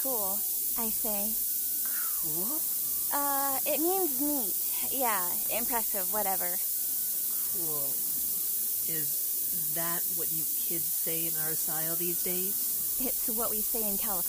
cool, I say. Cool? Uh, it means neat. Yeah, impressive, whatever. Cool is that what you kids say in style these days? It's what we say in